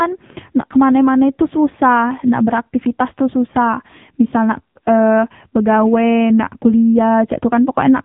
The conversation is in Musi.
kan nak kemane mane tu susah nak beraktivitas tu susah misal nak e begawe nak kuliah cak tu kan pokok e nak